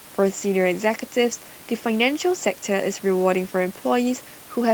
for senior executives the financial sector is rewarding for employees who have